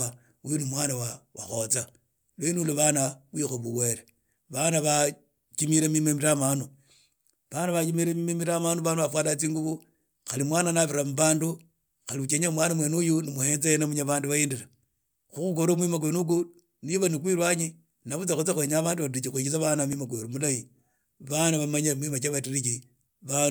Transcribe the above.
yuyu nu mwanaa wa kotsa lwene hilwo bana bana bajimire mima bana bajimire mima midamanu na bafwala tsingubu khali mwana ni avirha mu bandu na ujenya mwana wene uyu ni uhenze hena munye bandu bahindira khu ujenya mwima kwene nib ani kwe irwanyi na butsa khwenya bandu badiriji khwikitse bana berhu mwima mulahi bana bamanye mwima khu mudiriji bandu